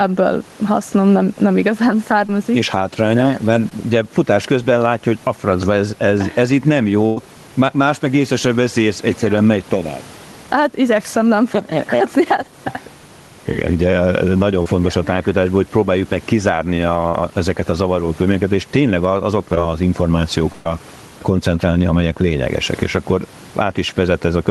ebből hasznom nem, nem igazán származik. És hátránya, mert ugye futás közben látja, hogy a francba, ez, ez, ez itt nem jó, más meg észre sem veszélyes, egyszerűen megy tovább. Hát igyekszem nem foglalkozni igen, ugye nagyon fontos a tájékoztatásban, hogy próbáljuk meg kizárni a, a, ezeket a zavaró körülményeket, és tényleg azokra az információkra koncentrálni, amelyek lényegesek. És akkor át is vezet ez a